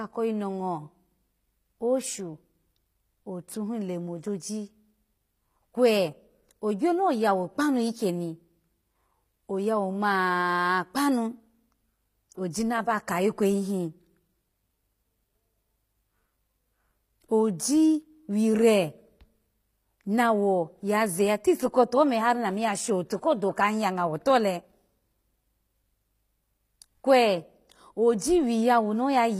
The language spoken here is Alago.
ko yino ngo, oshuotu hinle mojoji kwe ogyolo yawu kpa nu ikyeni, ayawuma kpanu, osina ba ka ikweyihi, obi wire na woya za yotifu kotuho ome hari na na yashotu kodo ka hin ya ngwo yatole, kwe oji wiyawu no yaye